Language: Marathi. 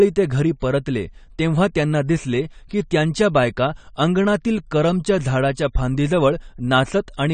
ते घरी परतले तेव्हा त्यांना दिसले की त्यांच्या बायका अंगणातील करमच्या झाडाच्या फांदीजवळ नाचत आणि